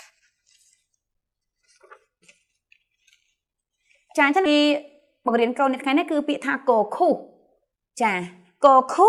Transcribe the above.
ចាអញ្ចឹងីបង្រៀនកូននៅថ្ងៃនេះគឺពាក្យថាកខុសចាកខុ